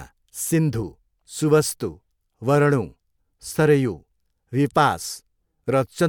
सिन्धु, सुवस्तु, वरणू, सरयू, विपास र